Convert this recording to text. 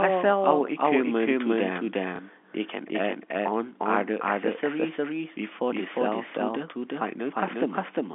I sell our equipment to them they can add on other accessory before they sell to the final customer